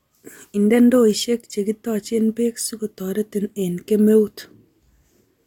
Inde ndoishek che kitoche beek si kotoretin eng kemeut